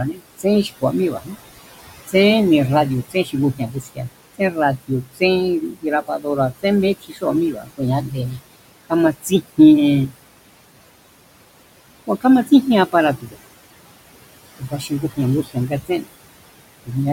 tsénjín xi ku̱a̱míba̱jín, séén ni̱ radi̱o̱ tsén xi ngujña̱ nguski̱a̱, tsén radi̱o̱, tsen grabadora̱ tsemeítjin xí ku̱a̱míba̱ ku̱nia. nde̱ kamatsíjien, ngua̱ kámatsíjien aparatu̱ba̱ne̱. Tu̱nga xi ngujña̱ nguski̱a̱ nga tsénne̱, tu̱ ña